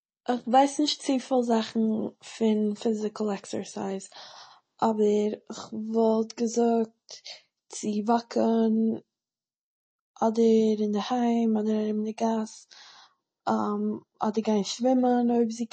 איך ווייס נישט צופיל זאכן פון פיזיקל עקסערסייז, אבער איך וואלט געזאגט צו וואקן, אדער אינדערהיים אדער אין די גאס אדער גיין שווימען אויב זי